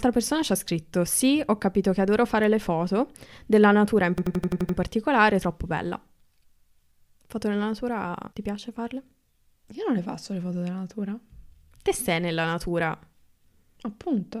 persona ci ha scritto: Sì, ho capito che adoro fare le foto, della natura in particolare, troppo bella. Foto della natura, ti piace farle? Io non le faccio le foto della natura. Te sei nella natura. Appunto.